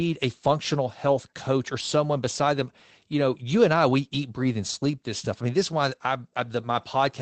need a functional health coach or someone beside them you know, you and I, we eat, breathe, and sleep this stuff. I mean, this is why I, I the, my podcast